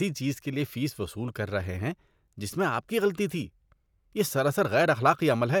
چیز کے لیے فیس وصول کر رہے ہیں جس میں آپ کی غلطی تھی۔ یہ سراسر غیر اخلاقی عمل ہے۔